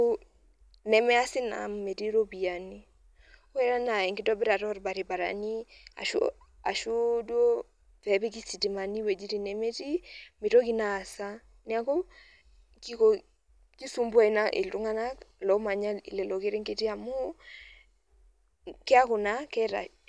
nemeesi naa amu metii ropiyiani ,ore ana enkitobirata oolbaribarani ashu duo pee epiki sitimani ewueji nemetii meitoki naa aasa, neeku keisumbua ina iltungana loomanaya lelo kerenketi amuu keeku naa keeta